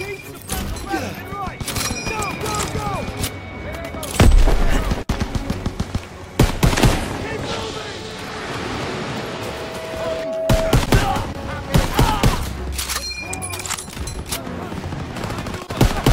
teams to front the left